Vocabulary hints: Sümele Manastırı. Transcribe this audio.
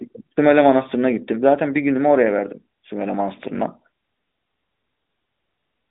gittim. Sümele Manastırı'na gittim. Zaten bir günümü oraya verdim. Sümele Manastırı'na.